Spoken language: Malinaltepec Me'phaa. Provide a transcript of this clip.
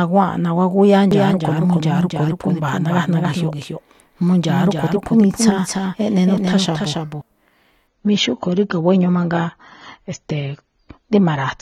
naguwáanꞌ, naguwá gúyáá ndxa̱a̱ rúꞌkho̱, n uu ndxa̱a̱ rúꞌkho̱ dí phú mba̱a̱ nagájnuu ge̱jyoꞌ, n uu ndxa̱a̱ rúꞌkho̱ dí phú mitsaan eꞌne nuthan xa̱bo̱. Mí xúꞌkho̱ ríga̱ guéño mangaa, e̱ste̱e̱, rí ma̱ra̱tse̱.